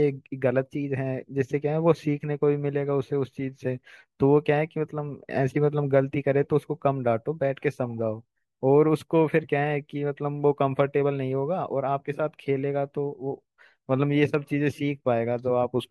गलत चीज है जिससे क्या है वो सीखने को भी मिलेगा उसे उस चीज से तो वो क्या है कि मतलब ऐसी मतलब गलती करे तो उसको कम डांटो बैठ के समझाओ और उसको फिर क्या है कि मतलब वो कंफर्टेबल नहीं होगा और आपके साथ खेलेगा तो वो मतलब ये सब चीजें सीख पाएगा जो आप उसको